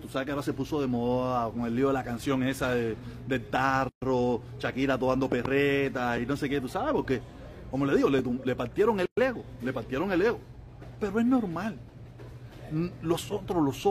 esto? ¿Sabes que ahora se puso de moda con el lío de la canción esa de, del tarro, Shakira tomando perreta y no sé qué? ¿Tú sabes? Porque, como le digo, le partieron el ego. Le partieron el ego. Pero es normal. nosotros los